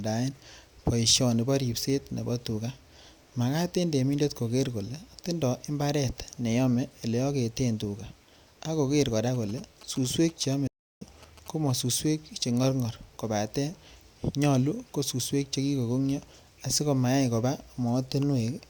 boishoni boo ribset nebo tukaa, makaat en temindet kokeer kolee tindoi imbaret neyome ne oketen tukaa ak kokeer kora kolee suswek cheome ko mosuswek che ng'orng'or kobaten nyolu ko suswek che kikokongyo asikomayai kobaa mootinwek